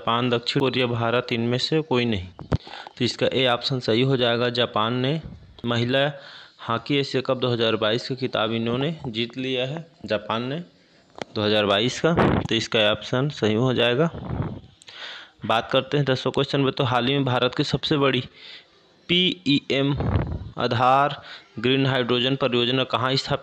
Japan दक्षिण Korea Bharat इनमें से कोई नहीं तो इसका ए ऑप्शन सही हो जाएगा जापान ने महिला हॉकी एशिया कप 2022 की किताब इन्होंने जीत लिया है जापान ने 2022 का तो इसका ऑप्शन सही हो जाएगा बात करते हैं दसवें क्वेश्चन पे तो हाल ही में भारत की सबसे बड़ी पी ई एम आधार ग्रीन हाइड्रोजन परियोजना कहाँ स्थापित